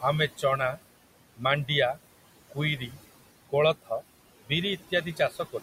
ଆମେ ଚଣା, ମାଣ୍ଡିଆ, କୁଇରି, କୋଳଥ, ବିରି ଇତ୍ୟାଦି ଚାଷକରୁ।